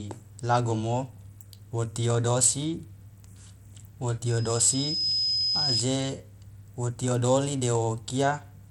ilagomo wo tiodosi wo tiodosi aje wo tiodoli deo kia